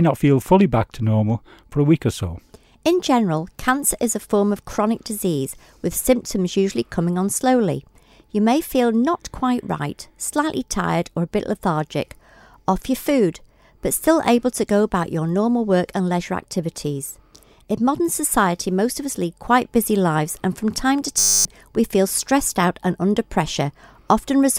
not feel fully back to normal for a week or so. In general, cancer is a form of chronic disease with symptoms usually coming on slowly. You may feel not quite right, slightly tired or a bit lethargic, off your food, but still able to go about your normal work and leisure activities. In modern society, most of us lead quite busy lives, and from time to time we feel stressed out and under pressure, often